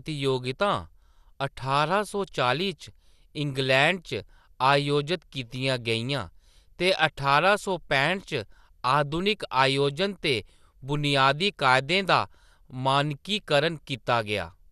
प्रतियोगितां ठारां सौ चालीं च इंग्लैंड च आयोजत कीतियां गेइयां ते ठारां सौ पैह्ट च आधुनिक आयोजन दे बुनियादी कायदें दा मानकीकरण कीता गेआ।